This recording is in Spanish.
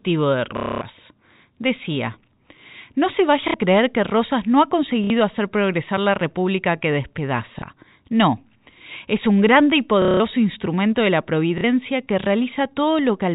de Rosas. Decía, no se vaya a creer que Rosas no ha conseguido hacer progresar la República que despedaza. No. Es un grande y poderoso instrumento de la providencia que realiza todo lo que al